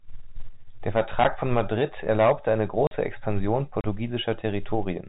Der Vertrag von Madrid erlaubte eine große Expansion portugiesischer Territorien.